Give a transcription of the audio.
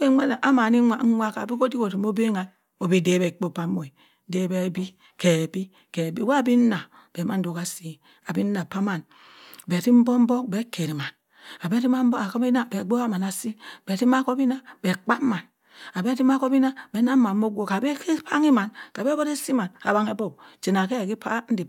ogben kwa amani nwa kah udik utimo obengha. Obok edewe ekpo pah nwer dewe kebi kebi. Nna beh mah otokk asi abin nna pah maan beh timi mbok mbok abah kere maan abi ntima agbowa aman asi beh tima hokwina beh kpat man abeh atima ahowina beh kpanhi man abeh man na asi naan chena heh heh epa